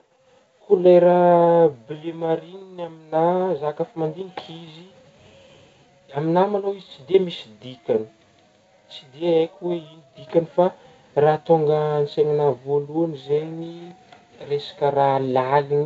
Kolera bleu marine aminah, za ka fa mandignika izy, aminah ma lô izy tsy de misy dikagny ,tsy de haiko hoe ino dikagny fa raha tônga an-tsaignanah voalohany zegny resaka raha laligny